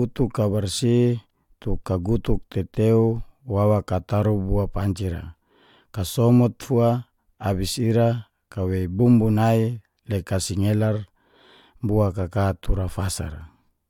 utuk i barsi tu kagutuk tetew wawa ka taro bo panci ra, kasomut fua abis ira kawei bumbu nai, le kasingelar bua ka ka tura fasa ra.